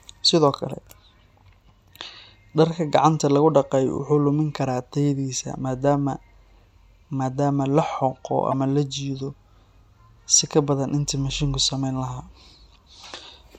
Sidoo kale, dharka gacanta lagu dhaqay wuxuu lumin karaa tayadiisa maadaama la xoqo ama la jiido si ka badan intii mashiinku sameyn lahaa.